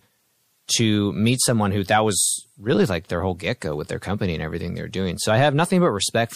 to meet someone who that was really like their whole get go with their company and everything they are doing. So I have nothing but respect